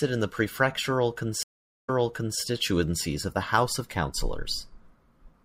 in the prefectural constituencies of the House of Councillors.